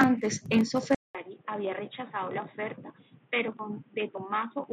antes Enzo Ferrari había rechazado la oferta, pero con De Tomaso